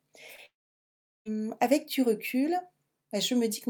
hum, avec du recul, bah, je me dis que